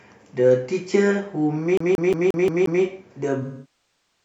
the teacher who made the